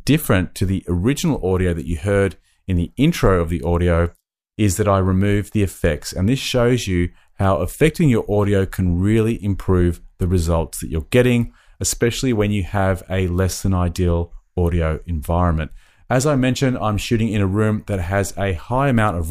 different to the original audio that you heard in the intro of the audio is that I removed the effects, and this shows you how affecting your audio can really improve the results that you're getting, especially when you have a less than ideal audio environment. As I mentioned, I'm shooting in a room that has a high amount of